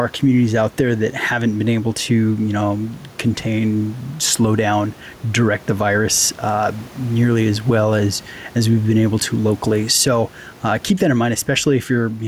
communities out there that haven't been able to, you know, contain, slow down, direct the virus uh, nearly as well as as we've been able to locally. So uh, keep that in mind, especially if you're, you